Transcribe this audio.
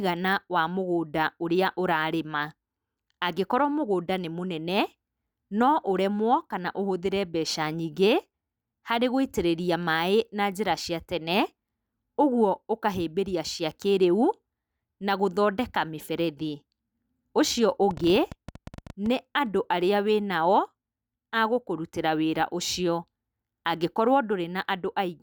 wamũnda ũrĩa ũrarĩma ,angĩkorwo mũgũnda nĩ mũnene noũremwo kana ũhũthĩre mbeca nyingĩ harĩ gũitĩrĩria maĩ na njĩra cia tene ũgio ũkahĩmbĩria cia kĩrĩu na gũthondeka mĩberethi ,ũcio ũngĩ nĩ andũ arĩa wĩnao agũkũrũtĩra wĩra ũcio, angĩkorwo ndũrĩ na andũ aingĩ